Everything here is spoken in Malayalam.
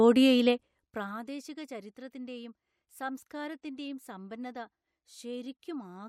കംബോഡിയയിലെ പ്രാദേശിക ചരിത്രത്തിന്‍റെയും സംസ്കാരത്തിന്‍റെയും സമ്പന്നത ശരിക്കും